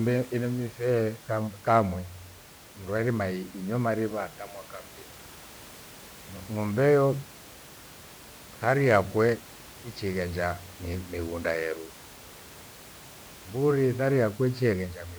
imbeni inemifee ka- kamwi mndu arima inywa mariva hata mwaka mthima. Ng'ombe iyo hari yakwe ichighenja mighunda yeru. Mburi thariyakweche hegenja